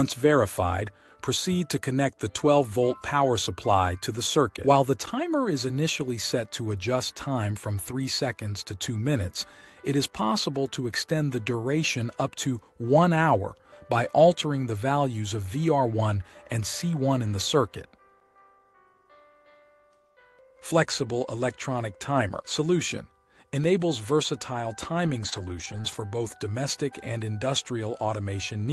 verified, proceed to connect the 12-volt power supply to the circuit. While the timer is initially set to adjust time from 3 seconds to 2 minutes, it is possible to extend the duration up to 1 hour by altering the values of VR1 and C1 in the circuit. Flexible electronic timer solution enables versatile timing solutions for both domestic and industrial automation